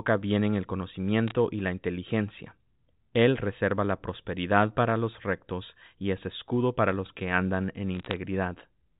boca vienen el conocimiento y la inteligencia. Él reserva la prosperidad para los rectos y es escudo para los que andan en integridad.